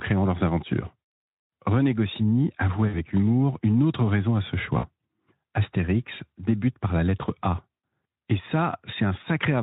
créant leurs aventures. René Goscinny avouait avec humour une autre raison à ce choix. Astérix débute par la lettre A. Et ça, c'est un sacré